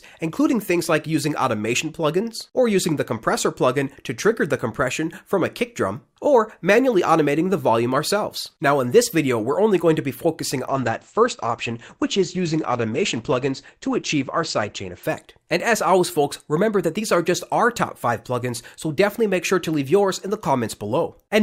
including things like using automation plugins, or using the compressor plugin to trigger the compression from a kick drum, or manually automating the volume ourselves. Now in this video, we're only going to be focusing on that first option, which is using automation plugins to achieve our sidechain effect. And as always folks, remember that these are just our top 5 plugins, so definitely make sure to leave yours in the comments below. And